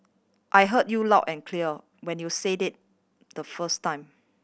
I heard you loud and clear when you said it the first time